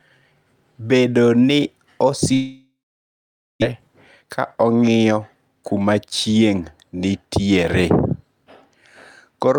bedo ni osiko ka ongi'yo kuma chieng' nitiere, koro